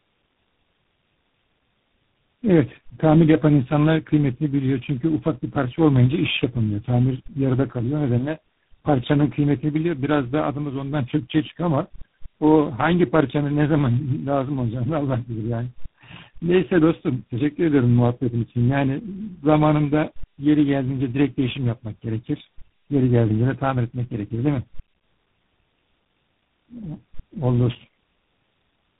Evet, tamir yapan insanlar kıymetini biliyor. Çünkü ufak bir parça olmayınca iş yapamıyor. Tamir yarıda kalıyor. O nedenle parçanın kıymetini biliyor. Biraz da adımız ondan çöpçüye çıkıyor ama o hangi parçanın ne zaman lazım olacağını Allah bilir yani. Neyse dostum, teşekkür ediyorum muhabbetin için. Yani zamanında yeri geldiğince direkt değişim yapmak gerekir. Yeri geldiğince de tamir etmek gerekir, değil mi? Oldu dostum.